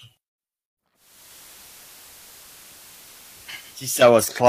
Just so I was